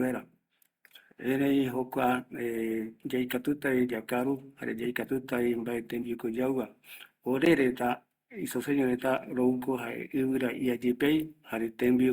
erei jokua yaikatutavi yakaru, jare yaikatu tavi mbae tembiuko yauva, orereta rouko ivira ia yepeei jare tembiu